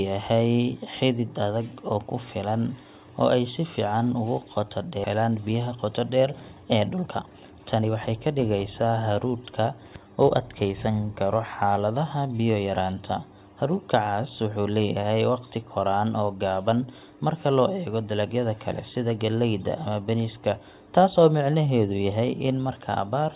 leeyahay xidid adag oo ku filan oo ay si fiican ugu qoto helaan biyaha qoto dheer ee dhulka. Tani waxay ka dhigeysaa in hadhuudhka uu adkeysan karo xaaladaha biyo yar :Hadhuudhka cas wuxuu leeyahay waqtiga koraan oo gaaban marka loo eego dalagyada kale, sida galleyda ama bariiska. Taasoo micnaheedu yahay in marka abaarta